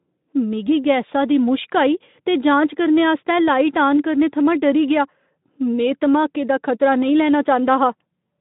मिगी गैसा दी मुश्क आई ते जांच करने आस्तै लाइट आन करने थमां डरी गेआ। में धमाके दा खतरा नेईं लैना चांह्दा हा।